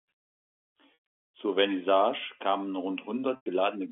Zur Vernissage kamen rund hundert geladene